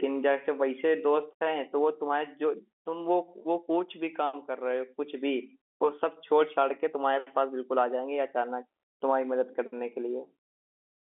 लेकिन जैसे वैसे दोस्त हैं तो वो तुम्हारे जो तुम वो वो कुछ भी काम कर रहे हो कुछ भी वो सब छोड़ छाड़ के तुम्हारे पास बिल्कुल आ जाएंगे अचानक तुम्हारी मदद करने के लिए